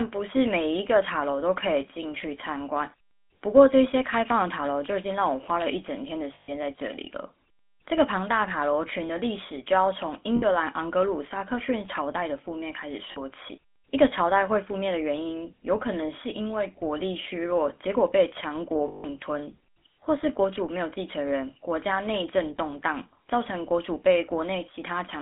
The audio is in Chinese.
不是每一个塔楼都可以进去参观。不过，这些开放的塔楼就已经让我花了一整天的时间在这里了。这个庞大塔楼群的历史就要从英格兰昂格鲁萨克逊朝代的覆灭开始说起。一个朝代会覆灭的原因，有可能是因为国力虚弱，结果被强国并吞；或是国主没有继承人，国家内政动荡，造成国主被国内其他强